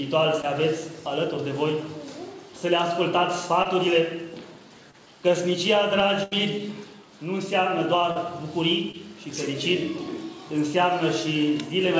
spirituali, să aveți alături de voi, să le ascultați sfaturile. Căsnicia, dragi miri, nu înseamnă doar bucurii și fericiri, înseamnă și zile mai